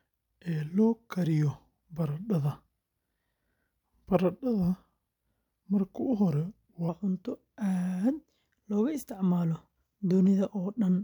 ee loo kariyo baradhada: Baradhada waa cunto aad looga isticmaalo dunida oo dhan,